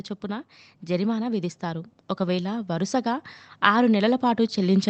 చొప్పున జరిమానా విధిస్తారు ఒకవేళ వరుసగా ఆరు నెలల పాటు చెల్లించినట్లయితే